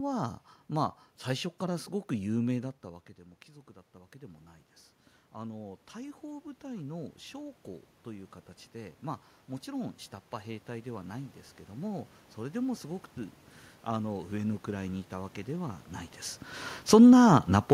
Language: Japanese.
は、まあ、最初からすごく有名だったわけでも貴族だったわけでもないです。あの大砲部隊の将校という形で、まあ、もちろん下っ端兵隊ではないんですけどもそれでもすごくあの上の位にいたわけではないです。そんなナポ